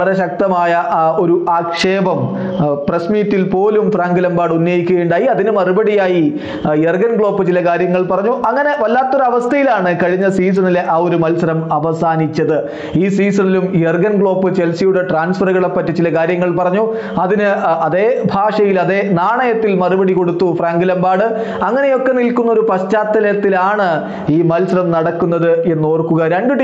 വളരെ ശക്തമായ ഒരു ആക്ഷേപം പ്രസ് മീറ്റിൽ പോലും ഫ്രാങ്ക് ലംബാർഡ് ഉന്നയിക്കുകയുണ്ടായി അതിന് മറുപടിയായി യർഗൻ ക്ലോപ്പ് ചില കാര്യങ്ങൾ പറഞ്ഞു അങ്ങനെ വല്ലാത്തൊരവസ്ഥയിലാണ് കഴിഞ്ഞ സീസണിലെ ആ ഒരു മത്സരം അവസാനിച്ചത് ഈ സീസണിലും യർഗൻ ക്ലോപ്പ് ചെൽസിയുടെ ട്രാൻസ്ഫറുകളെ പറ്റി ചില കാര്യങ്ങൾ പറഞ്ഞു അതിന് അതേ ഭാഷയിൽ അതേ നാണയത്തിൽ മറുപടി കൊടുത്തു ഫ്രാങ്ക് ലംബാർഡ് അങ്ങനെയൊക്കെ നിൽക്കുന്ന ഒരു പശ്ചാത്തലത്തിലാണ് ഈ മത്സരം നടക്കുന്നത് എന്ന് ഓർക്കുക രണ്ട്